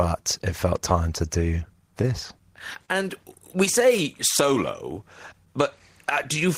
But it felt time to do this. And we say solo, but uh, do you